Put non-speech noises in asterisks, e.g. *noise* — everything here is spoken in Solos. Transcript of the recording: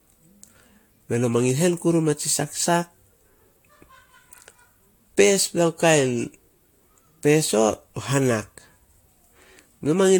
beno mangin hen kuru mai tsi saksak, *laughs* peespla kain peso, o hanak, no mangin